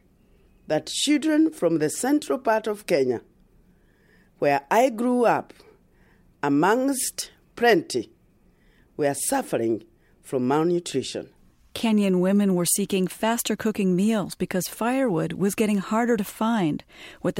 that children from the central part of Kenya, where I grew up, amongst plenty, were suffering from malnutrition. Kenyan women were seeking faster cooking meals because firewood was getting harder to find. What the